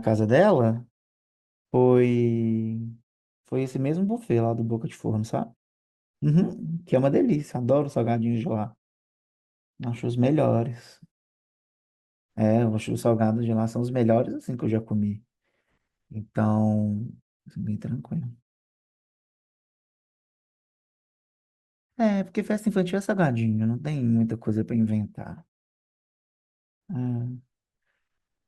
casa dela, foi foi esse mesmo buffet lá do Boca de Forno, sabe? Uhum, que é uma delícia, adoro os salgadinhos de lá. Acho os melhores. É, eu acho os salgados de lá são os melhores assim que eu já comi. Então, assim, bem tranquilo. É, porque festa infantil é salgadinho, não tem muita coisa para inventar. É,